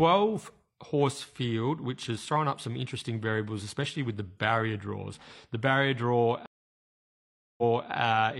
Twelve horse field, which has thrown up some interesting variables, especially with the barrier draws. The barrier draw uh,